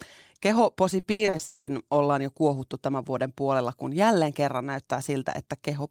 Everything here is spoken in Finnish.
Kehoposipiireissäkin ollaan jo kuohuttu tämän vuoden puolella, kun jälleen kerran näyttää siltä, että